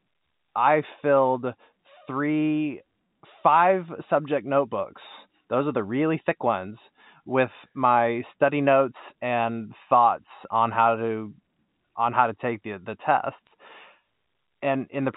I filled three five subject notebooks those are the really thick ones with my study notes and thoughts on how to on how to take the the tests and in the